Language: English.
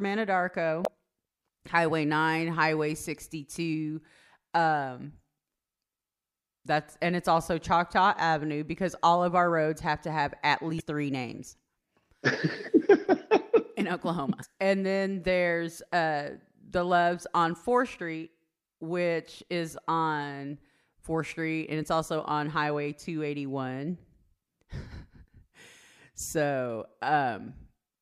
Anadarko, Highway 9, Highway 62. Um, that's and it's also Choctaw Avenue because all of our roads have to have at least three names. in Oklahoma. and then there's uh, the Loves on 4th Street, which is on 4th Street, and it's also on Highway 281. so um,